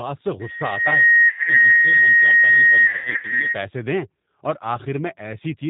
بات سے غصہ آتا ہے حسب منشاء پلنگ بنوانے کے لیے پیسے دیں اور آخر میں ایسی چیز